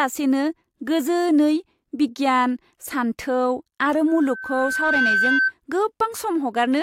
गैयालासेनो गोजोनै बिगियान, सानथौ आरो मुलुगखौ सावरायनायजों गोबां सम हगारनो